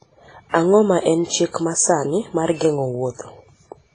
ang'o ma en chik masani mar geng'o wuotho